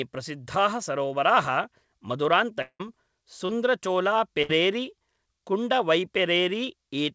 प्रसिद्धाः सरोवराः मदुरान्तकं, सुन्द्रचोलापेरेरी, कुण्डवैपेरेरी